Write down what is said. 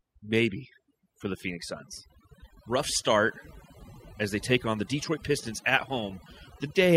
maybe for the Phoenix Suns. Rough start as they take on the Detroit Pistons at home the day